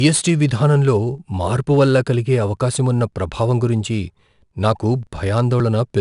GST విధానంలో మార్పు వల్ల కలిగే అవకాశమున్న ప్రభావం గురించి నాకు భయాందోళన